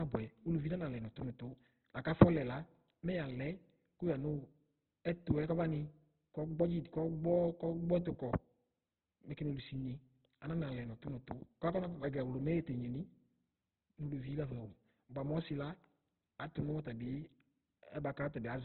mɔnabʋɛ olʋɩr nanalɛ nʋtʋ nʋtʋ lakafɔlɛ la mɛyalɛ kʋyanʋ ɛtʋ kɔvani kɔgbodzi kɔbgɔ kɔgbɔɛtukɔ mekeme wlisɩ nye ananalɛ nʋtʋ nʋtʋ kaka kɔnakpɔ mʋ ɛgɛwlo mɛyɛtɛ eneye nɩ ulʋɩr lafao bʋa mʋ ɔsɩla atʋnʋ ɔtabɩ ɛ alɛ bʋakʋ ɔtabɩ aʒa